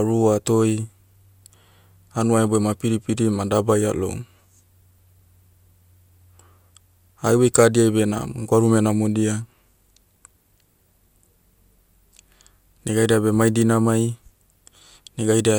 rua toi, hanua eboim apidipidim ma dabai aloum. Highway kahadiai beh namo. Gwarume namodia. Nega haidia beh mai dinamai, nega haidia